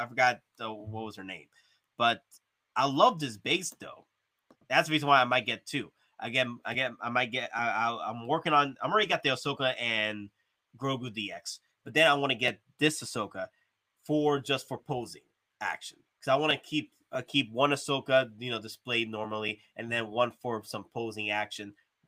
I forgot uh, what was her name, but I loved his base though. That's the reason why I might get two. Again, again, I might get. I, I I'm working on. I'm already got the Ahsoka and Grogu DX, but then I want to get this Ahsoka for just for posing action because I want to keep uh, keep one Ahsoka you know displayed normally, and then one for some posing action